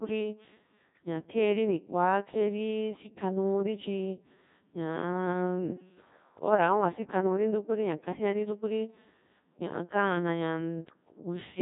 Kuri ña keeri ni kuaa keeri sikanu ri tyi ñaa hora hua sikanuri ntuku ri ña kasíari ntuku ri ña ka´an ña usia